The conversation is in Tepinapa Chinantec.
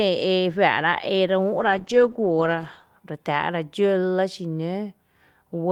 e juⱥⱥ’ rá e úu’ra dxǿ guoora re tⱥⱥ’ ra dxǿ lɇ xinǿǿ uɇɇ